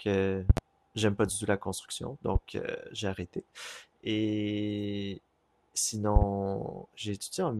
que j'aime pas du tout la construction, donc euh, j'ai arrêté. Et sinon, j'ai étudié en